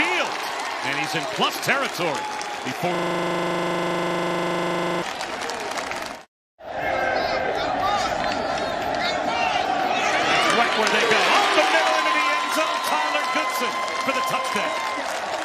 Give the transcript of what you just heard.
and he's in plus territory before